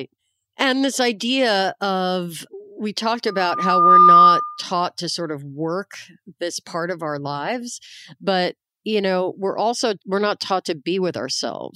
And this idea of we talked about how we're not taught to sort of work this part of our lives, but you know, we're also we're not taught to be with ourselves.